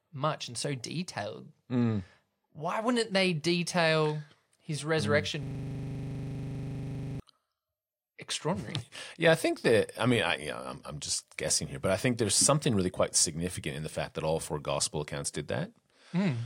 much and so detailed. Mm. Why wouldn't they detail his mm. resurrection, extraordinary. Yeah, I think that I mean I you know, I'm, I'm just guessing here, but I think there's something really quite significant in the fact that all four gospel accounts did that. Mm.